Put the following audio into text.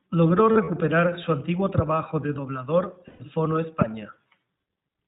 Logró recuperar su antiguo trabajo de doblador Fono España.